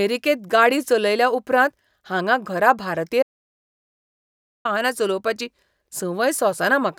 अमेरिकेंत गाडी चलयल्या उपरांत, हांगा घरा भारतीय वाहनां चलोवपाची संवय सोंसना म्हाका.